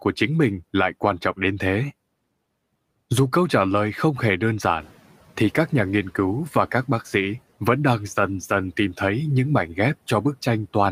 của chính mình lại quan trọng đến thế dù câu trả lời không hề đơn giản thì các nhà nghiên cứu và các bác sĩ vẫn đang dần dần tìm thấy những mảnh ghép cho bức tranh toàn